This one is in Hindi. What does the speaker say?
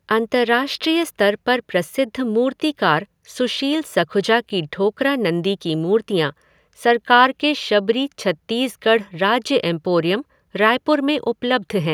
अंतर्राष्ट्रीय स्तर पर प्रसिद्ध मूर्तिकार सुशील सखुजा की ढोकरा नंदी की मूर्तियाँ सरकार के शबरी छत्तीसगढ़ राज्य एम्पोरियम, रायपुर में उपलब्ध